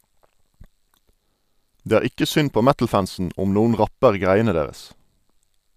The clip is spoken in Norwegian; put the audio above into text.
Det er ikke synd på metalfansen om noen rapper greiene deres.